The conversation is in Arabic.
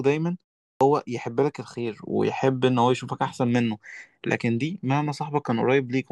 دايما هو يحب لك الخير ويحب ان هو يشوفك احسن منه لكن دي مهما صاحبك كان قريب ليك